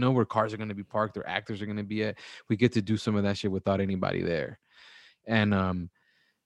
know where cars are going to be parked or actors are going to be at we get to do some of that shit without anybody there and um